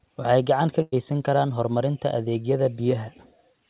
Waxay gacan ka geysan karaan horumarinta adeegyada biyaha.